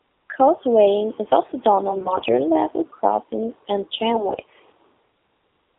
Causewaying is also done on modern level crossings and tramways.